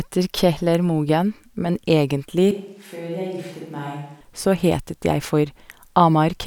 heter Kehler Moghen, men egentlig, før jeg giftet meg, så het jeg for Amar